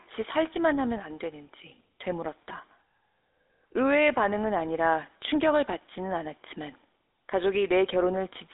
같이 살기만 하면 안 되는지 되물었다. 의외의 반응은 아니라 충격을 받지는 않았지만 가족이 내 결혼을